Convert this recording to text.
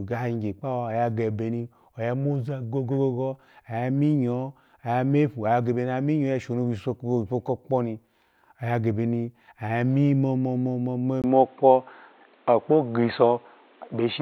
ga yigye kpawa oya gebeni oya muza gogon, oya myowo oya metu, ya gebeni oya shonu, viso kokpo miyowo ya aya gebe oya mokpo, mo, mo, mo okpo, okpo giso ebeshishi